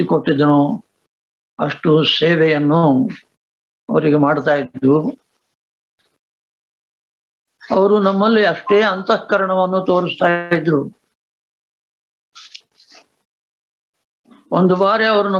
ಕೊಟ್ಟಿದ್ದನು ಅಷ್ಟು ಸೇವೆಯನ್ನು ಅವರಿಗೆ ಮಾಡ್ತಾ ಇದ್ರು ಅವರು ನಮ್ಮಲ್ಲಿ ಅಷ್ಟೇ ಅಂತಃಕರಣವನ್ನು ತೋರಿಸ್ತಾ ಇದ್ರು ಒಂದು ಬಾರಿ ಅವರು